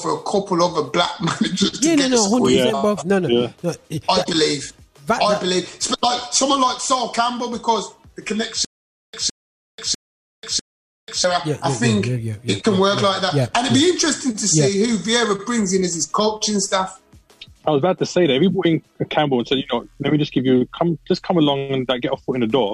for a couple other black managers. Yeah, no, no, No, no, yeah. no. I believe. That, I believe. Like someone like Sol Campbell because the connection, Vieira. Yeah, I yeah, think it can work like that, and it'd be interesting to see who Vieira brings in as his coaching staff. I was about to say that if you brought in Campbell and said, you know, let me just give you come, just come along and like, get a foot in the door.